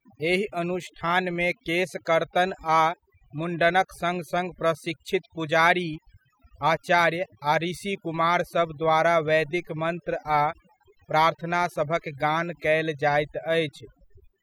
एहि अनुष्ठानमे केस कर्तन आ मुण्डनक सङ्ग सङ्ग प्रशिक्षित पुजारी, आचार्य आ ऋषिकुमार सभ द्वारा वैदिक मन्त्र आ प्रार्थना सभक गान कयल जाइत अछि।